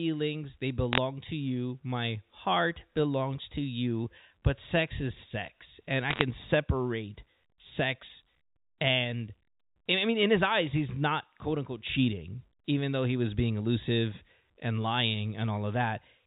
feelings. They belong to you. My heart belongs to you. But sex is sex, and I can separate sex and." I mean, in his eyes, he's not quote unquote cheating, even though he was being elusive and lying and all of that.